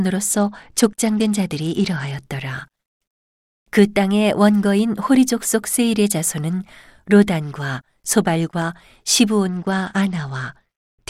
자손으로서 족장된 자들이 이러하였더라. 그 땅의 원거인 호리족 속 세일의 자손은 로단과 소발과 시부온과 아나와